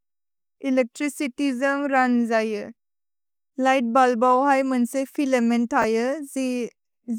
Electricity जन्ग् रन् जये। लिघ्त् बुल्ब् ओ है मन्से फिलमेन्त् आये,